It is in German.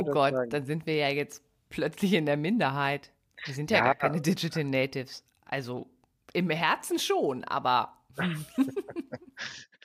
Oh Gott, steigen. dann sind wir ja jetzt plötzlich in der Minderheit. Wir sind ja, ja. gar keine Digital Natives. Also im Herzen schon, aber.